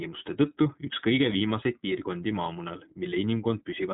tõttu üks kõige viimaseid piirkondi maamunal, mille inimkond püsivalt